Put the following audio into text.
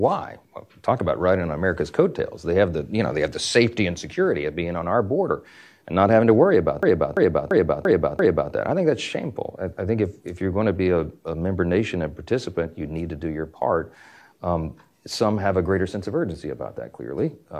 why? Well, talk about riding on America's coattails. They have the you know they have the safety and security of being on our border and not having to worry about that. I think that's shameful. I, I think if, if you're going to be a, a member nation and participant, you need to do your part. Um, some have a greater sense of urgency about that, clearly, uh,